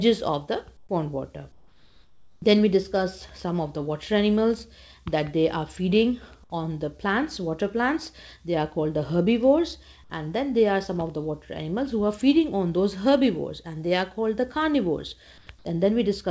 edges of the pond water. Then we discuss some of the water animals that they are feeding on the plants water plants they are called the herbivores and then they are some of the water animals who are feeding on those herbivores and they are called the carnivores and then we discuss